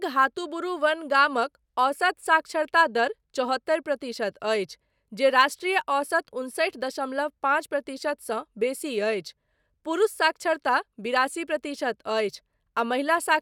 मेघहातुबुरु वन गामक औसत साक्षरता दर चौहत्तरि प्रतिशत अछि, जे राष्ट्रीय औसत उनसठि दशमलव पाँच प्रतिशत सँ बेसी अछि , पुरुष साक्षरता बिरासी प्रतिशत अछि, आ महिला